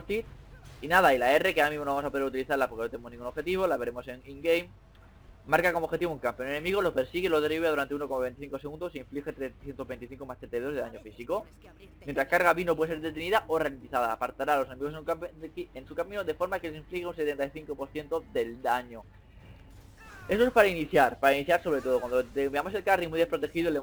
it. Y nada, y la R que ahora mismo no vamos a poder utilizarla porque no tengo ningún objetivo, la veremos en in-game. Marca como objetivo un campeón enemigo, lo persigue, lo deriva durante 1,25 segundos y inflige 325 más 32 de daño físico. Mientras carga vino puede ser detenida o ralentizada. Apartará a los enemigos en, su camino de forma que les inflige un 75% del daño. Eso es para iniciar, para iniciar sobre todo. Cuando veamos el carry muy desprotegido le